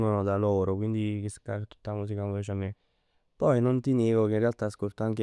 da loro. Quindi chestaccà è tutt 'a music che m' piace a me. Poi non ti nego che in realtà ascolto anche